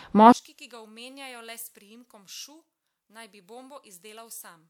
Moški, ki ga omenjajo le s priimkom Šu, naj bi bombo izdelal sam.